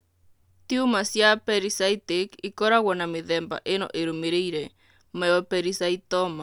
Tiuma cia pericytic ĩkoragũo na mĩthemba ĩno ĩrũmĩrĩire :Myopericytoma.